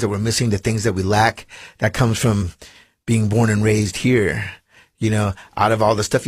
that we're missing, the things that we lack, that comes from being born and raised here. You know, out of all the stuff